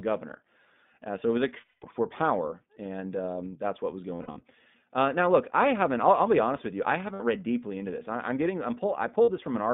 governor. Uh, so it was a coup for power, and um, that's what was going on. Uh, now, look, I haven't. I'll, I'll, be honest with you. I haven't read deeply into this. I, am getting. I'm pull, I pulled this from an